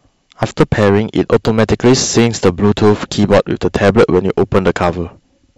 after pairing it automatically syncs the bluetooth keyboard with the tablet when you open the cover